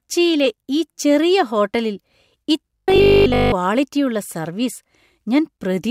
കൊച്ചിയിലെ ഈ ചെറിയ ഹോട്ടലിൽ ഇത്രയും നല്ല ക്വാളിറ്റിയുള്ള സർവീസ് ഞാൻ